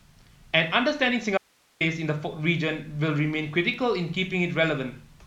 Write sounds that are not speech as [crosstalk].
and understanding Singapore's place in the [unintelligible] region will remain critical in keeping relevant